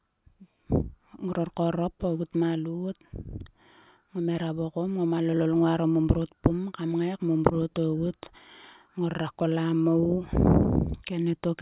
Ngror korop ogut ma lot. Ngom hera vokom. Ngoma lolol nguaro momrot pum kam ngai kmomrot ogut. Ngrora kol o mou. Kenieto